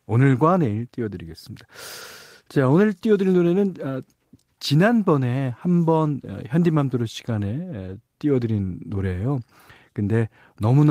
오늘과 내일 띄워드리겠습니다. 자, 오늘 띄워드릴 노래는 아, 지난번에 한번 어, 현디맘대로 시간에 에, 띄워드린 노래예요. 근데 너무나